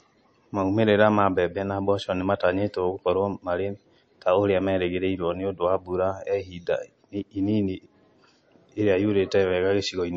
Maumĩrĩra ma mbembe na mboco nĩmatanyĩtwo gũkorwo marĩ ta ũrĩa merĩgagĩrĩrwo nĩundũ wa mbura ya ihinda inini ĩrĩa yurĩte wega gĩcigo-inĩ